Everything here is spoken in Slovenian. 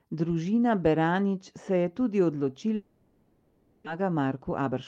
Družina Beranič se je tudi odločila, pomaga Marku Aberšku.